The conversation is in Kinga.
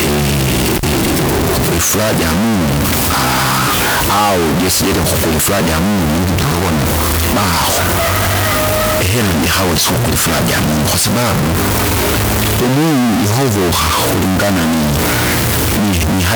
i- i- i- u- u- ifura jamunu? au jese jireke ukula ifura jamunu iki ndukivona, baho, ihera jikawesa kukula ifuraha jamunu. Kwasababu, umunu ihovoka kulingana ni- ni- nihali